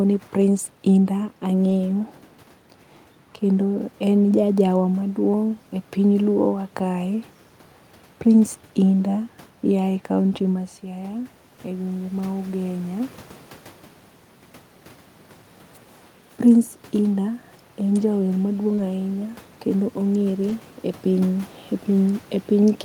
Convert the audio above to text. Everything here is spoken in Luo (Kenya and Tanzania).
ni Price indah ange'yo, kendo en ja jawa maduong' e piny luo wa kae, Prince indah yae county ma Siaya e gwenge' ma ugenya, Prince Indah en jawer maduong' ahinya kendo onge're e piny